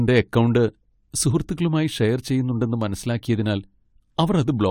എന്റെ അക്കൗണ്ട് സുഹൃത്തുക്കളുമായി ഷെയർ ചെയ്യുന്നുണ്ടെന്ന് മനസ്സിലാക്കിയതിനാൽ അവർ അത്